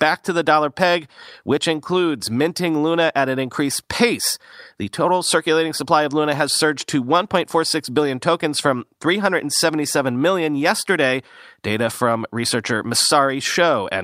back to the dollar peg, which includes minting Luna at an increased pace. The total circulating supply of Luna has surged to 1.46 billion tokens from 377 million yesterday, data from researcher Messari Show. End